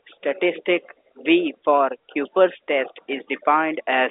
statistic, "V", for Kuiper's test is defined as